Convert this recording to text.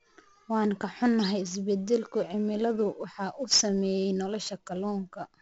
Waan ka xunahay, isbedelka cimiladu waxa uu saameeyaa nolosha kalluunka.